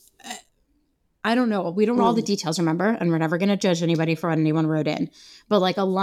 I don't know. We don't know all the details, remember? And we're never going to judge anybody for what anyone wrote in. But like a line